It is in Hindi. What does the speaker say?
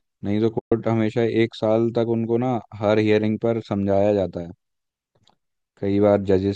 नहीं तो कोर्ट हमेशा एक साल तक उनको ना हर हियरिंग पर समझाया जाता है कई बार जजेस